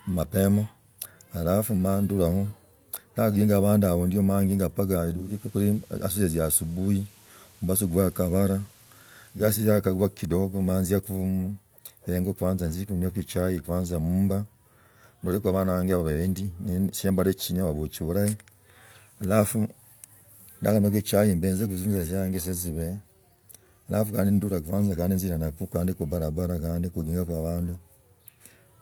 endole abana ndakupanga abana bulahi. Abana yabo bakudeka echai bulahi. Bakadeka echai nanza kandi ndulambenza omanye kandi kibala kino bibi babaeko mitugu kandi baliva chibula basi manzi enzako tzing’ombe tnzia tzibae ndi ziguni ndi chikira kandi mitugu kanekanga omanya emitugujiene iji jinyala kuba jilwalaa